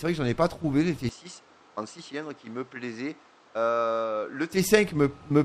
vrai que j'en ai pas trouvé les T6 en 6 cylindres qui me plaisait. Euh, le T5 me, me,